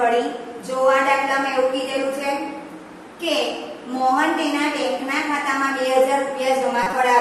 પડી જો આ દાખલામાં એવું કીધેલું છે કે મોહન તેના બેંકના ખાતામાં બે હજાર રૂપિયા જમા કરાવે